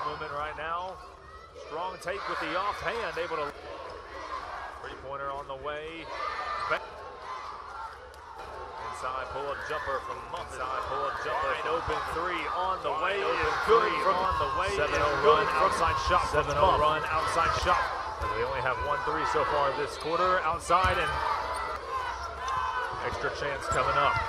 movement right now. Strong take with the offhand, able to. Three-pointer on the way. Back. Inside pull-up jumper from Muffin. Wide open three on the way is good from 7-0 run, outside shot from Muff. They only have one three so far this quarter, outside and Extra chance coming up.